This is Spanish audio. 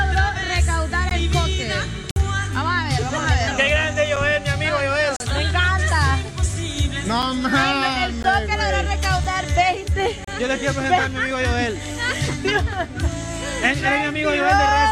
Yo les quiero presentar a mi amigo Joel. Él es mi amigo Joel de redes